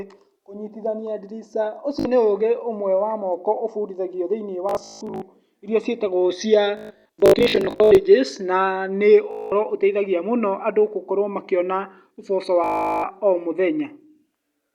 kũnyitithania dirica ũcio nĩ ũgĩĩ ũmwe wa moko ũbundithagĩo thĩiniĩ wa cukuru iria ciatagwo cia vocational College na nĩ ũhoro ũteithagia mũno andũ gũkorwo makĩona, ũboco omũthenya.